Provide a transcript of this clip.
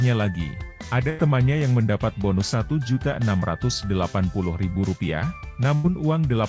lagi, ada temannya yang mendapat bonus Rp1.680.000, namun uang